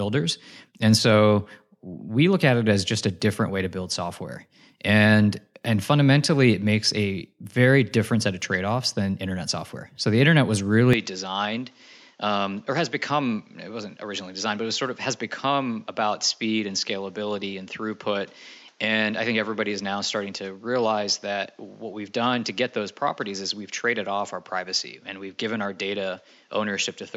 builders, and so we look at it as just a different way to build software. And and fundamentally, it makes a very different set of trade offs than internet software. So the internet was really designed. Um, or has become it wasn't originally designed but it sort of has become about speed and scalability and throughput and i think everybody is now starting to realize that what we've done to get those properties is we've traded off our privacy and we've given our data ownership to